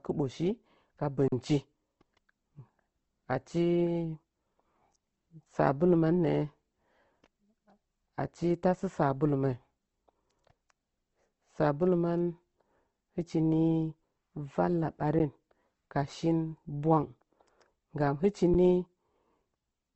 kəɓoshi, ka bənchi achii sabulu mən nə’ə achi tasə sabulumə sabulumən hɨchi nii valla ɓarin kashin ɓwang nggami hɨchinii